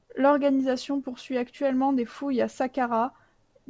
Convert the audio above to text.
L'organisation poursuit actuellement des fouilles à Saqqarah,